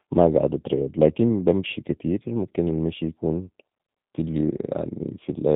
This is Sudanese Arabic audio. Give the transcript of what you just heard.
ما قعد اتريض لكن بمشي كتير يمكن المشي يكون في الأيام